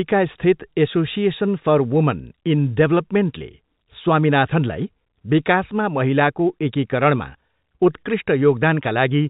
अमेरिकास्थित association for woman in डेभलपमेन्टले स्वामिनाथनलाई विकासमा महिलाको एकीकरणमा उत्कृष्ट योगदानका लागि